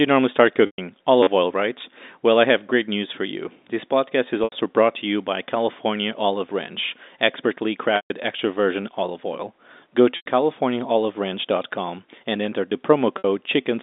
you normally start cooking? Olive oil, right? Well, I have great news for you. This podcast is also brought to you by California Olive Ranch, expertly crafted extra virgin olive oil. Go to californiaoliveranch.com and enter the promo code CHICKENS10,